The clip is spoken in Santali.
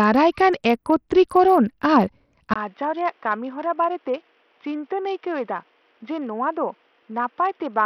ᱫᱟᱨᱟᱭ ᱠᱟᱱ ᱮᱠᱚᱛᱨᱤᱼᱠᱚᱨᱚᱱ ᱟᱨ ᱟᱨᱡᱟᱣ ᱨᱮᱭᱟᱜ ᱠᱟᱹᱢᱤᱦᱚᱨᱟ ᱵᱟᱨᱮᱛᱮ ᱪᱤᱱᱛᱟᱹᱧ ᱟᱹᱭᱠᱟᱹᱣ ᱮᱫᱟ ᱡᱮ ᱱᱚᱶᱟ ᱫᱚ ᱱᱟᱯᱟᱭᱛᱮ ᱵᱟᱝ